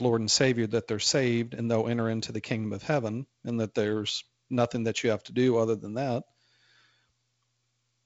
Lord and Savior, that they're saved and they'll enter into the kingdom of heaven, and that there's nothing that you have to do other than that.